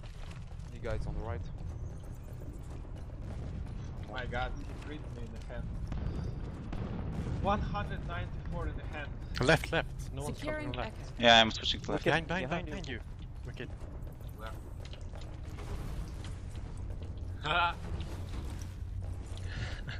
You guys on the right my god, he hit me in the hand. 194 in the hand. Left, left. No Securing one's left. Echo. Yeah, I'm switching to left. Behind, behind, behind, behind you. Wicked.